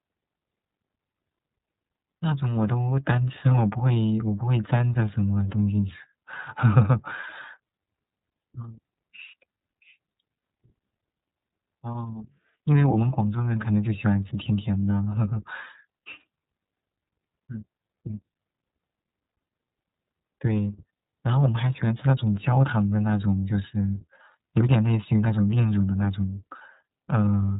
那种我都单吃，我不会，我不会沾着什么东西吃。嗯哦，因为我们广州人可能就喜欢吃甜甜的。嗯，对对，然后我们还喜欢吃那种焦糖的那种，就是有点类似于那种炼乳的那种，呃，